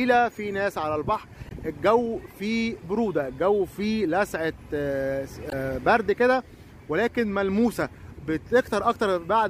في ناس على البحر الجو فيه بروده الجو فيه لسعه آه، آه، برد كده ولكن ملموسه بتكتر اكتر بعد